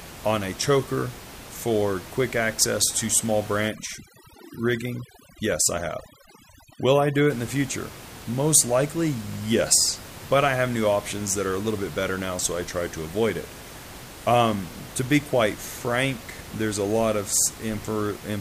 on a choker for quick access to small branch rigging? Yes, I have. Will I do it in the future? Most likely, yes. But I have new options that are a little bit better now, so I try to avoid it. Um, to be quite frank, there's a lot of info-